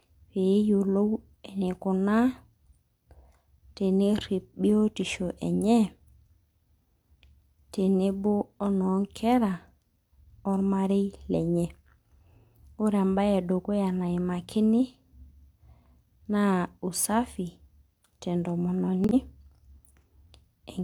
peyiolou enikunaa peerrip biotisho enye, tenebo onoonkera ormarei lenye. Ore ebae edukuya naimakini, naa usafi tentomononi,